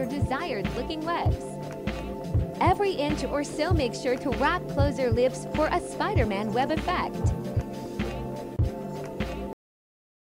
desired looking webs. Every inch or so make sure to wrap close your lips for a Spider-Man web effect.